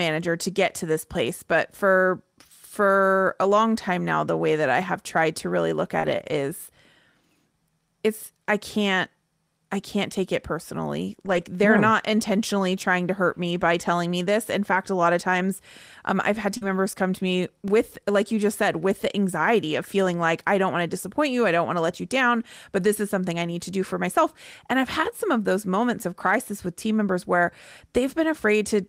manager to get to this place, but for for a long time now, the way that I have tried to really look at it is, it's I can't I can't take it personally. Like they're no. not intentionally trying to hurt me by telling me this. In fact, a lot of times um, I've had team members come to me with, like you just said, with the anxiety of feeling like I don't want to disappoint you, I don't want to let you down, but this is something I need to do for myself. And I've had some of those moments of crisis with team members where they've been afraid to